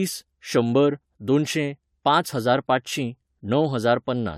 वीस, शंबर, दोनशें, पांच हजार पांचशी, णव हजार पन्नास